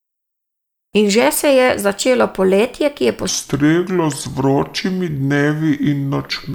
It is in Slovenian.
In že se je začelo poletje, ki je postreglo z vročimi dnevi in nočmi.